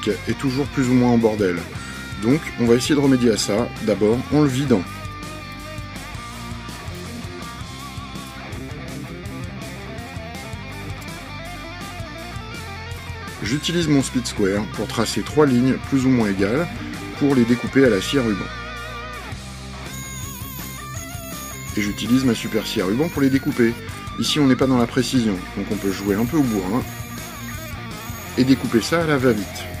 et toujours plus ou moins en bordel. Donc on va essayer de remédier à ça, d'abord en le vidant. J'utilise mon speed square pour tracer trois lignes plus ou moins égales pour les découper à la scie à ruban. Et j'utilise ma super scie à ruban pour les découper. Ici on n'est pas dans la précision, donc on peut jouer un peu au bourrin et découper ça à la va-vite.